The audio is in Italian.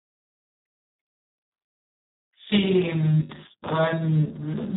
Sì, mh, ehm,